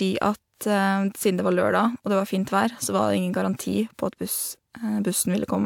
at siden det var lørdag og det var fint vær så var det ingen garanti på at buss bussen ville komme.